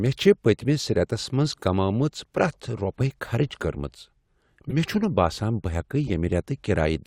مےٚ چھ پٔتمِس ریتس منٛز کمٲومٕژ پریتھ روپیہ خرٕچ کٔرمٕژ ۔مے٘ چھٗنہٕ باسان بہٕ ہیکہٕ ییٚمہ ریتہٕ کرایہ